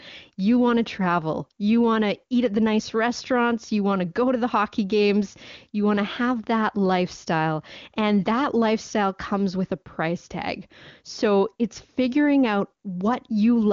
You want to travel, you want to eat at the nice restaurants, you want to go to the hockey games, you want to have that lifestyle. And that lifestyle comes with a price tag. So it's figuring out what you